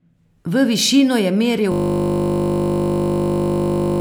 V višino je meril